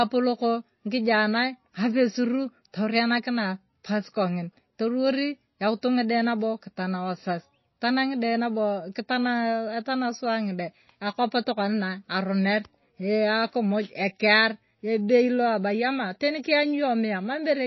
luapoloko ng'ikija nae. ng'apesuru tairenakinae pasi kongin, toriwori waitu ng'idae nabo kitana wazasi. kitana ng'idae nabo kitana suwa ng'idae. akwaap tokana aruner. ee akumuj ekeer ebeii lo ebai aama. ten kaung'u iyong' mia mam ibore